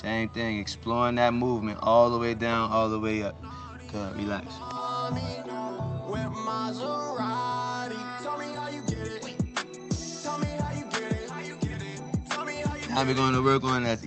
Same thing, exploring that movement all the way down, all the way up. Good, relax. i we're gonna work on that